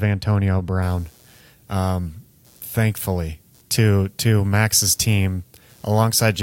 Antonio Brown, um, thankfully, to to Max's team alongside